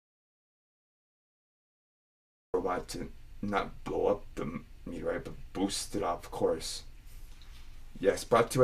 robot to not blow up the meteorite but boost it off course. Yes, brought to you